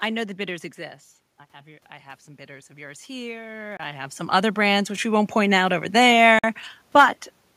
I know the bitters exist. I have your I have some bitters of yours here. I have some other brands which we won't point out over there. But